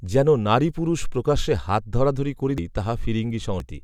যেন নারীপুরুষ প্রকাশ্যে হাতধরাধরি তাহা ফিরিঙ্গি সংস্কৃতি